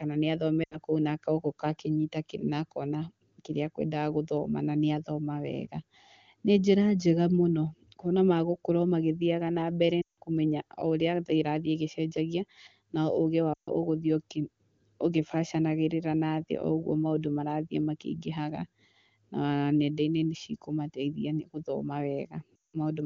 kana nĩ athomera kũu na agoka akĩnyita na akona kĩrĩa akwendaga gũthoma na nĩ athoma wega. Nĩ njĩra njega mũno kuona magũkũra o magĩthiaga na mbere kũmenya o ũrĩa thĩ ĩrathiĩ ĩgĩcenjagia na ũgĩ wao ũgũthiĩ ũgĩbacanagĩrĩra na thĩ o ũguo maũndũ marathiĩ makĩingĩhaga, na nenda-inĩ nĩ cikũmateithia nĩ gũthoma wega maũndũ